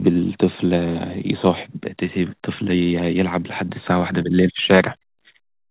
الطفل يصاحب تسيب الطفل ي- يلعب لحد الساعة واحدة بالليل في الشارع